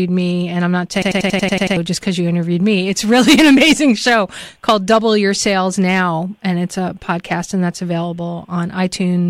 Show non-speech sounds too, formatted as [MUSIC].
me, and I'm not saying just because you interviewed me. It's really [LAUGHS] an amazing show called Double Your Sales Now, and it's a podcast, and that's available on iTunes